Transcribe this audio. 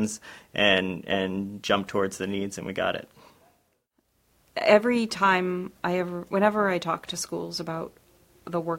and and jump towards the needs, and we got it. Every time I ever, whenever I talk to schools about the work